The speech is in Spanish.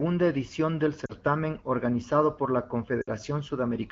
segunda edición del certamen, organizado por la Confederación Sudamericana